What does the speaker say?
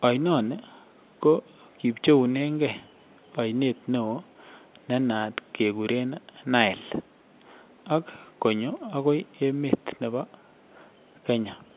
Oinoni ko kipcheunenge oinet neo ne naat keguren nile ak konyo agoi emet nebo kenya